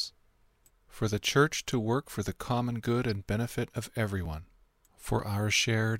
For the Church to work for the common good and benefit of everyone, for our shared